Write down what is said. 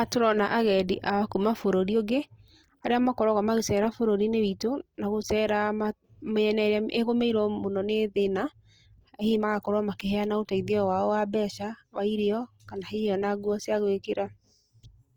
tũrona agendi akuuma bũrũri ũngĩ, arĩa makoragwo magĩceera bũrũri-inĩ witũ, na gũceera mĩena ĩrĩa ĩgũmĩirwo mũno nĩ thĩna, hihi magakorwo makĩheana ũteithio wao wa mbeca, wa irio, kana hihi ona nguo cia gwĩkĩra.